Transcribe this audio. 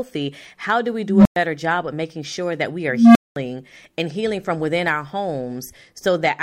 how do we better job of making sure that we are healing and healing from within our homes so that